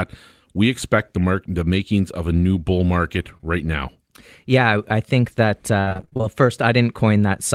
We expect the, mark- the makings of a new bull market right now. Yeah, I think that. Uh, well, first, I didn't coin that